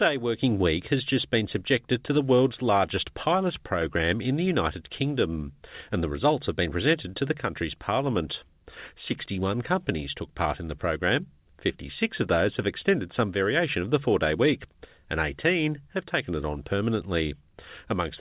day working week has just been subjected to the world's largest pilot program in the United Kingdom, and the results have been presented to the country's parliament. 61 companies took part in the program. 56 of those have extended some variation of the four day week, and 18 have taken it on permanently. Amongst